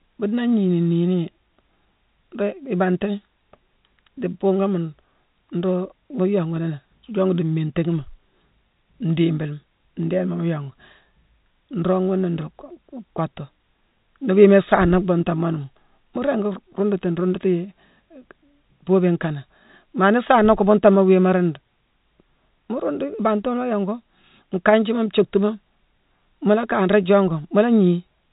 Boodena ngnii ni niini: nré ibanti, dii buungama nroog nruu yonguni nangh, jongu dii mmintéghima, ndiibilema, ndéélema mu yongu. nroog ghuna nruu ku- ku- kottu. Nii wii saana bhuuntamoni, mu ringi ruundutu nruunduti bobiyone kanane. Maa nii saana goo buuntamo wiima ruune di, mu ruundu ibantima mu la yongu, nkanjiima, nthiocktuma, mu la kanra jongu, mu la gnii.